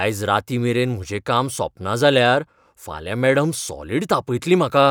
आयज रातीं मेरेन म्हजें काम सोंपना जाल्यार, फाल्यां मॅडम सॉलिड तापयतली म्हाका.